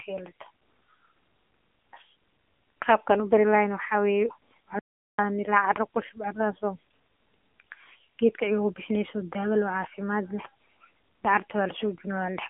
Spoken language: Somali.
yelato. Qabka an ubari lahay waxaa weye , waxan soqadi lahay inta cara kushubo caradas oo gedka igubixineyso dawo cafimadleh, dacarta walasoqadah waladax